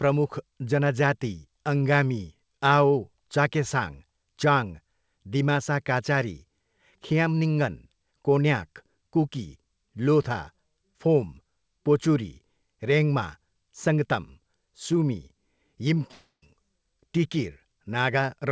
प्रमुख जनजाति अङ्गामी, आओ, चाखेसाङ, चाङ, दिमासा काचारी, खिआम्निङ्गन, कोन्याक, कुकी, लोथा, फोम, पोचुरी, रेङ्मा, सङ्गतम, सुमी, यिमखिउङ, टिकिर नागा